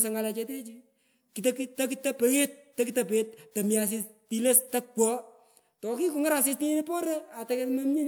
ngalechetechu tok asis otino poro atomominye chi